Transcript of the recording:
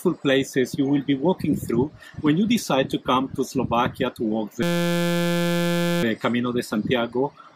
places you will be walking through when you decide to come to Slovakia to walk the Camino de Santiago